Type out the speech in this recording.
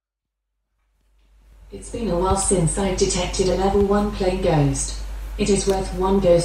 It's been a while since I have detected a level 1 plane ghost. It is worth one ghost